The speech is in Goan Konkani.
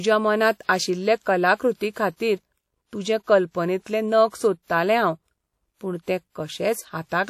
तुज्या मनांत आशिल्ले कलाकृतीखातीर तुजे कल्पनेंतले नग सोदतालें हांव, पूण ते कशेच हाताक